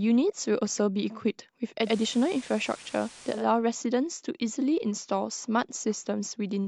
units will also be equipped with additional infrastructure that allow residents to easily install smart systems within